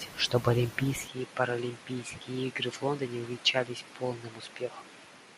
чтобы Олимпийские и Паралимпийские игры в Лондоне увенчались полным успехом.